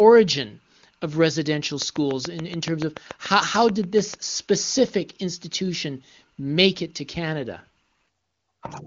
origin of residential schools in, in terms of how, how did this specific institution make it to Canada?